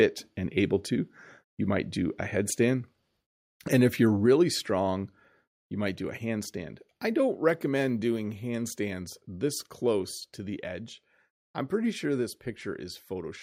fit and able to, you might do a headstand. And if you're really strong, you might do a handstand. I don't recommend doing handstands this close to the edge I'm pretty sure this picture is photoshopped